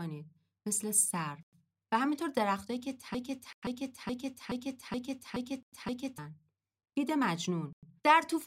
کنید مثل سر و همینطور درختهایی که تنها دارن دید مجنون در